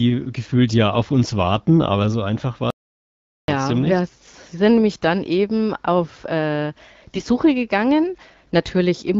die gefühlt ja auf uns warten, aber so einfach war trotzdem ja, nicht. Wir sind nämlich dann eben auf äh, die Suche gegangen. Natürlich